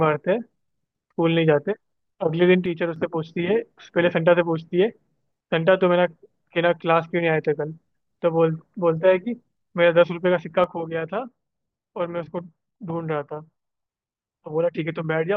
मारते हैं स्कूल नहीं जाते अगले दिन टीचर उससे पूछती है पहले संटा से पूछती है संटा तुम है ना कि ना क्लास क्यों नहीं आए थे कल तो बोल बोलता है कि मेरा दस रुपये का सिक्का खो गया था और मैं उसको ढूंढ रहा था तो बोला ठीक है तुम बैठ जाओ